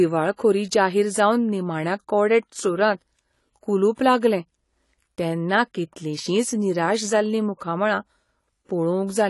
दिवाळखोरी जाहीर जावन निमाण्या कोडॅक स्टोराक कुलूप लागलें तेन्ना कितलिशींच निराश जाल्लीं मुखामळां पळोवंक